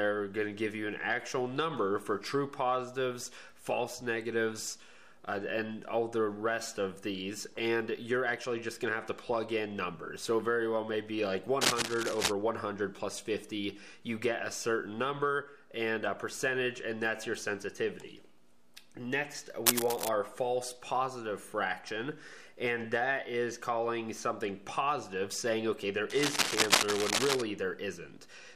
they're going to give you an actual number for true positives, false negatives, uh, and all the rest of these, and you're actually just going to have to plug in numbers. So, very well, maybe like 100 over 100 plus 50, you get a certain number and a percentage, and that's your sensitivity. Next, we want our false positive fraction, and that is calling something positive, saying, okay, there is cancer when really there isn't.